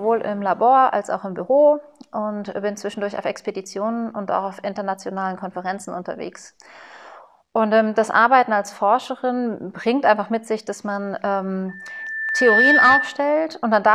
im Labor als auch im Büro und bin zwischendurch auf Expeditionen und auch auf internationalen Konferenzen unterwegs. Und ähm, das Arbeiten als Forscherin bringt einfach mit sich, dass man ähm, Theorien aufstellt und dann